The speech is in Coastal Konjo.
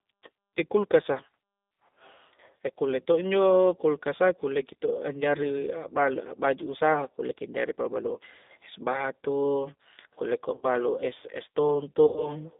ri' kulkasa e' kulle to' injo' kulkasa, kulleki to anjari a'bala baju' usaha', kulle'ki jadi pabalu es batu, kulle'ko balu' es-es tontong